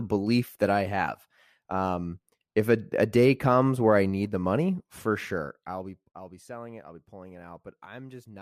belief that I have. Um, if a, a day comes where I need the money, for sure, I'll be I'll be selling it, I'll be pulling it out, but I'm just